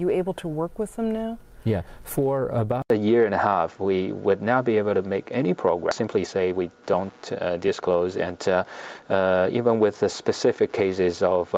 you able to work with them now? Yeah, for about a year and a half, we would not be able to make any progress. simply say we don't uh, disclose, and uh, uh, even with the specific cases of